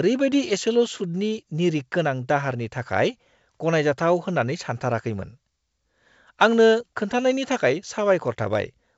ओरैबायदि एसेल' सुदनि निरिख गोनां दाहारनि थाखाय गनायजाथाव होन्नानै सानथाराखैमोन। आंनो खोनथानायनि थाखाय साबायखर थाबाय,